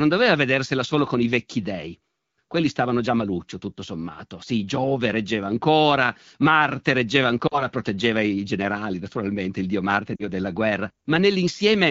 non doveva vedersela solo con i vecchi dei, quelli stavano già maluccio, tutto sommato. Sì, Giove reggeva ancora, Marte reggeva ancora, proteggeva i generali, naturalmente, il dio Marte, dio della guerra, ma nell'insieme